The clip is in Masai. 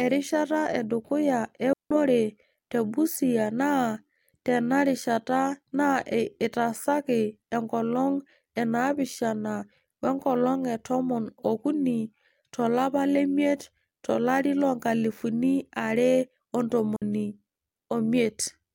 erishata edukuya eunore te Busia NAA teinarishata naa etaasaki enkolong enaapishana we nkolong e tomon ookuni to lapa lemiet to lari loo nkalifuni are otomon omiet.